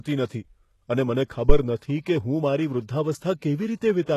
મળતી નથી અને મને ખબર નથી કે હું મારી વૃદ્ધાવસ્થા કેવી રીતે વીતાવીશ.